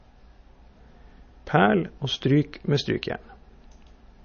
Perl, og stryk med strykejern.